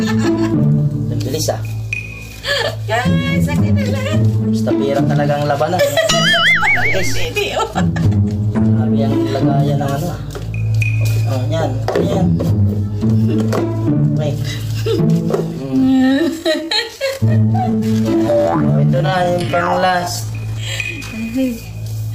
Ang bilis ah. Guys, sakit na lahat. Basta pirang talaga ang labanan. Ah. Guys. Hindi, oh. Sabi ang lagayan ng ano. Ah. Oh, yan. Ito ano yan. Wait. Mm. Oh, ito na, yung pang last. Oh,